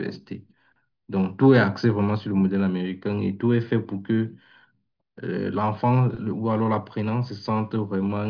l'université. Donc, tout est axé vraiment sur le modèle américain et tout est fait pour que euh, l'enfant le- ou alors l'apprenant se sente vraiment